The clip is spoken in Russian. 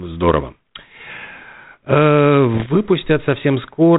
здорово. Э, выпустят совсем скоро